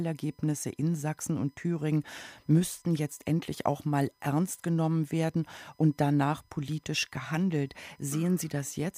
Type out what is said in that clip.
Wahlergebnisse in Sachsen und Thüringen müssten jetzt endlich auch mal ernst genommen werden und danach politisch gehandelt. Sehen Sie das jetzt